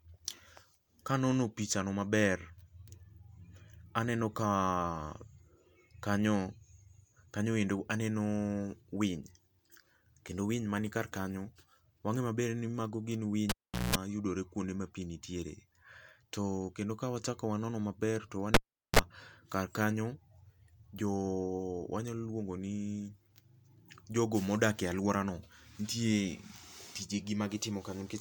Kanono pichano maber, to aneno ka kanyo, kanyoendo, aneno winy. Kendo winy man kar kanyo, wang'e maber ni mago gin winy yudore kuonde ma pii nitiere. To kendo ka wachako wanono maber to waneno ka kar kanyo, jo, wanyalo luongo ni jogo modak e alworano, nitie tijegi ma gitimo kanyo. Nikech